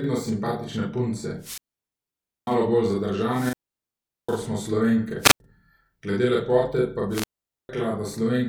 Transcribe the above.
simpatične punce, malo bolj zadržane, smo Slovenke, glede lepote pa rekla, da Slovenke